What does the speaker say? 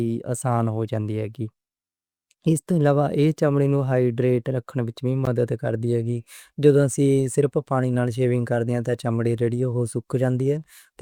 آسان ہو جاندی ہے۔ اس دے علاوہ، ایہ چمڑی نوں ہائڈریٹ رکھن وچ مدد دے دیندی ہے؛ صرف پانی نال شیونگ کرنے نال چمڑی سُک سکدی ہے تے